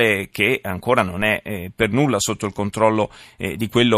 che ancora non è eh, per nulla sotto il controllo eh, di quello